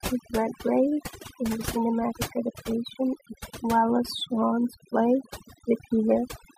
Redgrave in the cinematic adaptation of Wallace Shawn's play "The Fever".